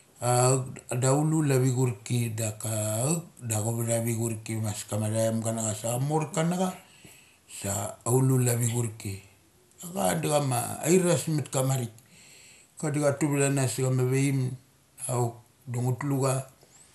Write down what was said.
Da aulul ava i achurki. Daka auk da chuvat ava ichurki maskama athaimga na cha sa amor ka na cha sa aulul avai ichurki. Cha da cama airas mut ka marik ka da cha tu vthanas sachama vaim, auk dungatlucha